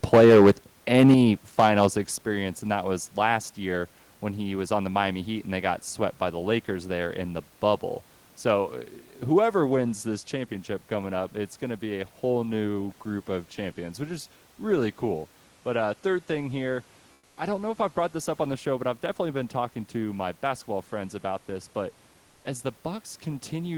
player with any finals experience, and that was last year when he was on the Miami Heat and they got swept by the Lakers there in the bubble. So uh, whoever wins this championship coming up, it's going to be a whole new group of champions, which is really cool. But uh, third thing here, I don't know if I've brought this up on the show, but I've definitely been talking to my basketball friends about this. But as the Bucks continue